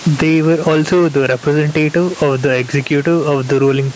They were also the representative of the executive of the ruling